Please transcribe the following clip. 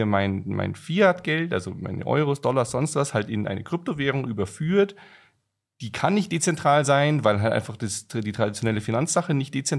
mein, mein Fiat-Geld, also meine Euros, Dollars, sonst was, halt in eine Kryptowährung überführt. Die kann nicht dezentral sein, weil halt einfach das, die traditionelle Finanzsache nicht dezentral